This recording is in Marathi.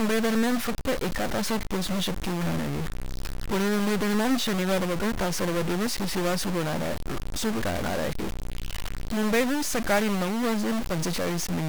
मुंबई दरम्यान फक्त एका तासात पोहोचणे शक्य होणार आहे पुणे मुंबई दरम्यान शनिवार वगळता सर्व दिवस ही सेवा सुरू होणार सुरू राहणार आहे मुंबईहून सकाळी नऊ वाजून पंचेचाळीस